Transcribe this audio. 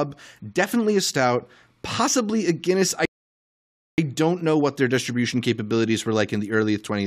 Definitely a stout, possibly a Guinness. I don't know what their distribution capabilities were like in the early 20th